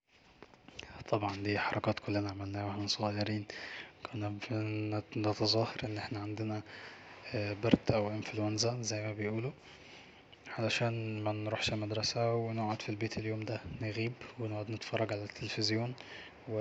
طبعا دي حركات كلنا عملناها واحنا صغيرين كنا نتظاهر أن عندنا برد أو إنفلونزا زي ما بيقولو علشان منروحش المدرسة اليوم دا نغيب ونقعد نتفرج على التليفزيون